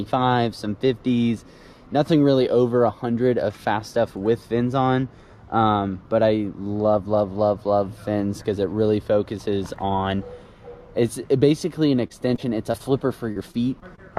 25s, some 50s nothing really over 100 of fast stuff with fins on. Um, but I love, love, love, love fins because it really focuses on. It's basically an extension. It's a flipper for your feet.